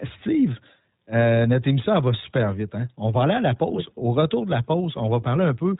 Steve, euh, notre émission va super vite. Hein. On va aller à la pause. Au retour de la pause, on va parler un peu